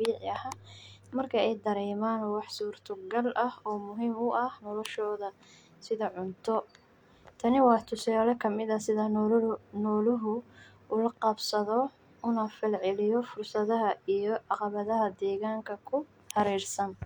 reer miyiga waxay inta badan isticmaalaan qalab fudud sida minjilada iyo jirridyada.